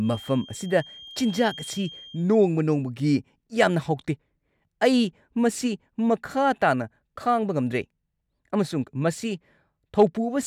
ꯃꯐꯝ ꯑꯁꯤꯗ ꯆꯤꯟꯖꯥꯛ ꯑꯁꯤ ꯅꯣꯡꯃ-ꯅꯣꯡꯃꯒꯤ ꯌꯥꯝꯅ ꯍꯥꯎꯇꯦ꯫ ꯑꯩ ꯃꯁꯤ ꯃꯈꯥ ꯇꯥꯅ ꯈꯥꯡꯕ ꯉꯝꯗ꯭ꯔꯦ ꯑꯃꯁꯨꯡ ꯃꯁꯤ ꯊꯧꯄꯨꯕꯁꯤꯡꯗ